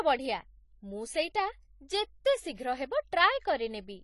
ବଢ଼ିଆ! ମୁଁ ସେଇଟା ଯେତେ ଶୀଘ୍ର ହେବ ଟ୍ରାଏ କରିନେବି!